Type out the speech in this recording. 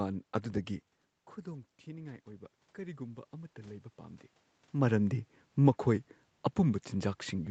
ꯑꯗꯨꯗꯒꯤ ꯈꯨꯗꯣꯡꯊꯤꯅꯤꯡꯉꯥꯏ ꯑꯣꯏꯕ ꯀꯔꯤꯒꯨꯝꯕ ꯑꯃꯠꯇ ꯂꯩꯕ ꯄꯥꯝꯗꯦ ꯃꯔꯝꯗꯤ ꯃꯈꯣꯏ ꯑꯄꯨꯝꯕ ꯆꯤꯟꯖꯥꯛꯁꯤꯡ